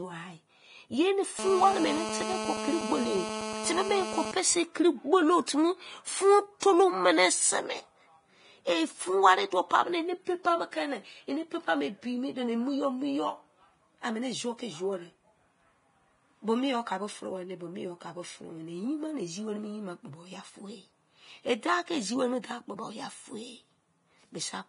ae ye eni fun wari me eni tibi kor kiri gboloe tibi me emo konpesi kiri gbolo weri fuun tolu mo mini se me tri paper me ebi mi duoni e muyo yo amin ezuo ki ezuo mini ye bo mi yo kia firi weni bo mi yo kia firi weni yinma kpo ba oya fuwe edua kiezzi weri emi dau kpo ba oya fuwebisi